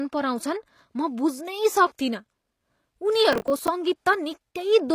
पराउँछन् म बुझ्नै सक्तिनँ। उनीहरूको सङ्गीत त निकै